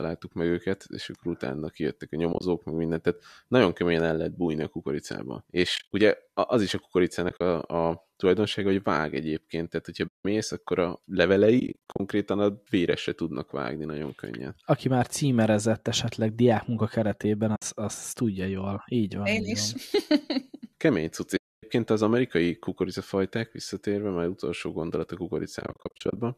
találtuk meg őket, és akkor utána kijöttek a nyomozók, meg mindent, tehát nagyon keményen el lehet bújni a kukoricába. És ugye az is a kukoricának a, a tulajdonsága, hogy vág egyébként, tehát hogyha bemész, akkor a levelei konkrétan a véresre tudnak vágni nagyon könnyen. Aki már címerezett esetleg diákmunka keretében, az, az tudja jól. Így van. Én így is. Van. Kemény cucc, és egyébként az amerikai kukoricafajták, visszatérve, már utolsó gondolat a kukoricával kapcsolatban,